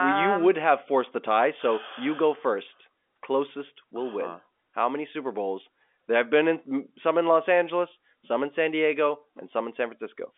um, you would um, have forced the tie, so you go first. Closest will win. Uh-huh. How many Super Bowls? There have been in, some in Los Angeles, some in San Diego, and some in San Francisco